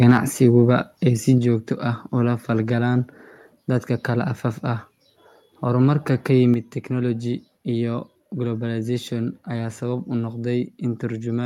ganacsiguba ay si joogto ah ula falgalaan dad kala afaf ah. Horumarka ku yimid technology iyo globalization ayaa sabab u noqday in turjumaaddu